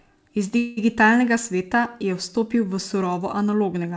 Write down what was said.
Iz digitalnega sveta je vstopil v surovo analognega.